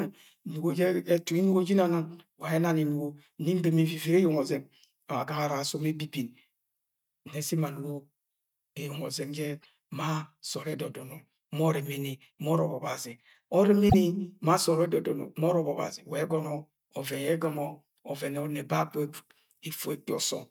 Nnugo iẹ ẹtu yẹ nnuso. Nni nbeme ivtvtri eyens ọzẹns jẹr ma sọọd ẹdọdọmọ ma ọrimini ma ọrọbọ ọbazi. Orimini ma sọọd ẹdodo̱no̱ ma ọrọbo ọbazi wa aye ẹgono ọven ẹgọnọ oven yẹ egọmọ ọven ọnne babẹ etu ekkpi ọsọm.